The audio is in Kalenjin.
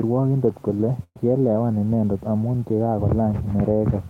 kirwogindet kole kiielewan inendet amu kokakolaany neregek